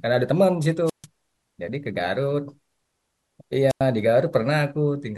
karena ada teman di situ. Jadi ke Garut, iya di Garut pernah aku tinggal